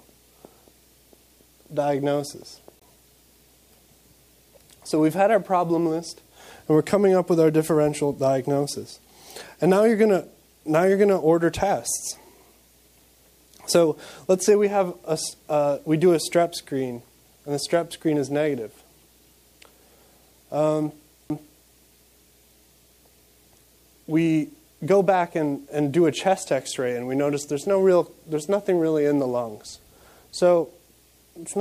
diagnosis. So, we've had our problem list and we're coming up with our differential diagnosis. And now you're gonna now you're gonna order tests. So let's say we have a uh, we do a strep screen, and the strep screen is negative. Um, we go back and, and do a chest x-ray and we notice there's no real there's nothing really in the lungs so it's